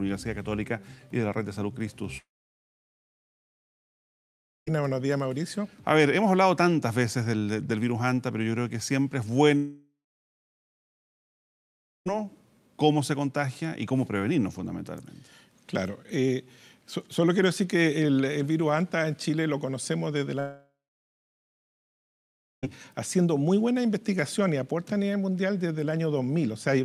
Universidad Católica y de la Red de Salud Cristus Buenos días, Mauricio. A ver, hemos hablado tantas veces del, del virus anta, pero yo creo que siempre es bueno Uno, cómo se contagia y cómo prevenirnos fundamentalmente. Claro. Eh, solo quiero decir que el, virus ANTA en Chile lo conocemos desde el mm. haciendo muy buena investigación y aporta a nivel mundial desde el año 2000, o sea, hay